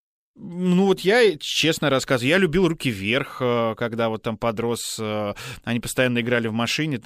Ну вот я, честно рассказываю, я любил «Руки вверх», э, когда вот там подрос. Э, они постоянно играли в машине,